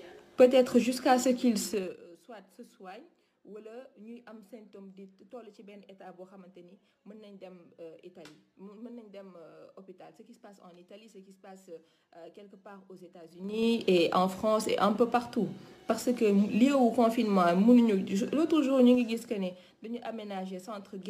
peut-être jusqu'à ce qu'ils se euh, se soignent wala ñuy am symptôme ci état bo euh, euh, hôpital ce qui se passe en Italie ce qui se passe quelque part aux États-Unis et en France et un peu partout parce que lié au confinement l'autre jour nous avons aménagé que aménager centre